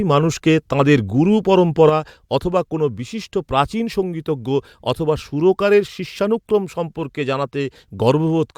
মানুষকে তাঁদের গুরু পরম্পরা অথবা কোনও বিশিষ্ট প্রাচীন সংগীতজ্ঞ অথবা সুরকারের শিষ্যানুক্রম সম্পর্কে জানাতে গর্ববোধ করেন।